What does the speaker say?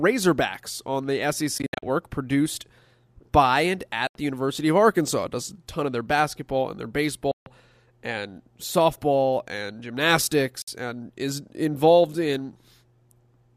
Razorbacks on the SEC network, produced by and at the University of Arkansas. Does a ton of their basketball and their baseball and softball and gymnastics and is involved in